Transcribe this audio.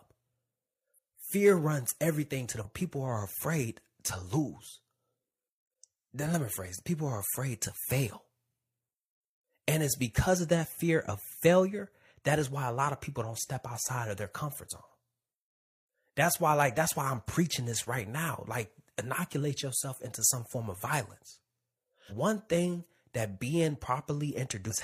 Fear runs everything to the people are afraid to lose. Then let me phrase: people are afraid to fail. And it's because of that fear of failure. That is why a lot of people don't step outside of their comfort zone. That's why, like, that's why I'm preaching this right now. Like, inoculate yourself into some form of violence. one thing that being properly introduced has